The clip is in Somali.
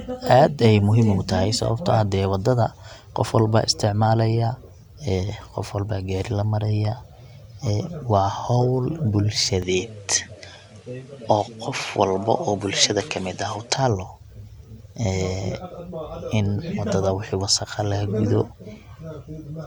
adh ayay muxiim utaxay, sawabto eh dee wadadhaa gofwalba aya isticmalaya, ee gofwalba gari lamaraya, ee wa xaul bulshadhet, oo gofwalba o bulshadha kamid axx utalo ee in wadadhaa wixi wasaq axx lagagudo